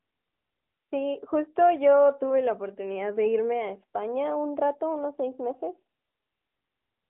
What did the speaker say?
Sí, justo yo tuve la oportunidad de irme a España un rato, unos seis meses.